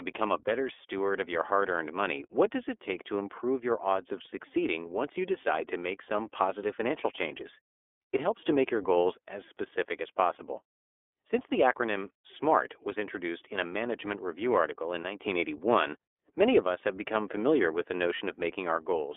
become a better steward of your hard earned money, what does it take to improve your odds of succeeding once you decide to make some positive financial changes? It helps to make your goals as specific as possible. Since the acronym SMART was introduced in a management review article in 1981, many of us have become familiar with the notion of making our goals